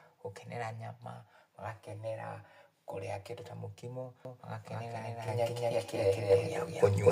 gũkenera nyama, magakenera kũrĩa kĩndũ ta mũkimo, magakenerera nginya kĩrĩa kĩrehetwo gĩa kũnyua.